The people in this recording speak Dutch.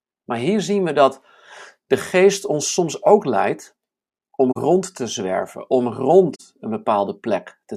Maar hier zien we dat de geest ons soms ook leidt om rond te zwerven. Om rond een bepaalde plek te